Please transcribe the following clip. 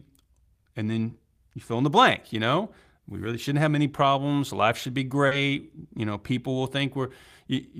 and then you fill in the blank, you know? We really shouldn't have any problems. Life should be great. You know, people will think we're, you,